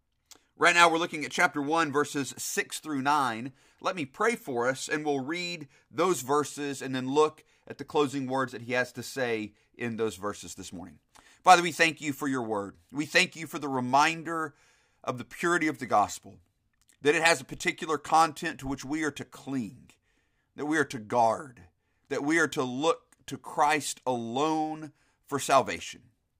Right now, we're looking at chapter 1, verses 6 through 9. Let me pray for us, and we'll read those verses and then look at the closing words that he has to say in those verses this morning. Father, we thank you for your word. We thank you for the reminder of the purity of the gospel, that it has a particular content to which we are to cling, that we are to guard, that we are to look to Christ alone for salvation.